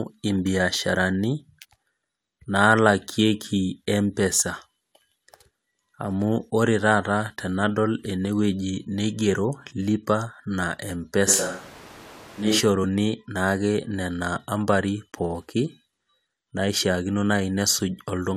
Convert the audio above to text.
ee biasharani nalakiekie mpesa amu ore taata tenadol ena nigero lipa na mpesa nishoruni naake Nena ambari pookin naishaakino naaji nesuj